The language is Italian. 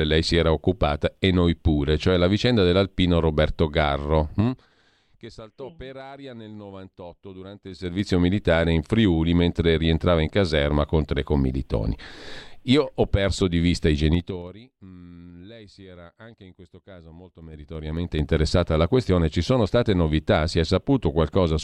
lei si era occupata e noi pure, cioè la vicenda dell'alpino Roberto Garro. Mh? Hm, che saltò sì. per aria nel 98 durante il servizio militare in Friuli mentre rientrava in caserma con tre commilitoni. Io ho perso di vista i genitori, mm, lei si era anche in questo caso molto meritoriamente interessata alla questione, ci sono state novità, si è saputo qualcosa